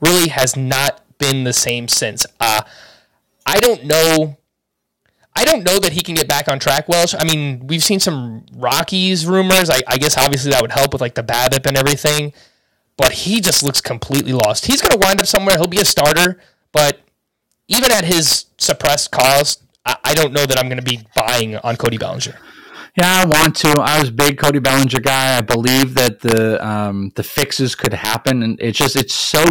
really has not been the same since. Uh, I don't know. I don't know that he can get back on track, Welsh. I mean, we've seen some Rockies rumors. I, I guess obviously that would help with like the BABIP and everything, but he just looks completely lost. He's going to wind up somewhere. He'll be a starter, but even at his suppressed cost, I, I don't know that I'm going to be buying on Cody Bellinger. Yeah, I want to. I was big Cody Bellinger guy. I believe that the um, the fixes could happen, and it's just it's so